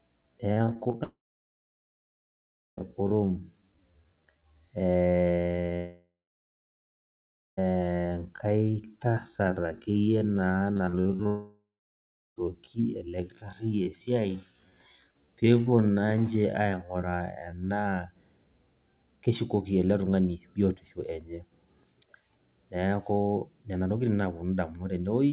neeku tekurum ee enkae tasat akeyie naa naloito aretoki ele kitari esiai, pee epuo naa ninche ainguraa enaa keshukoki ele tungani biotisho enye. neeku nena tokitin naapuonu damunot tene wueji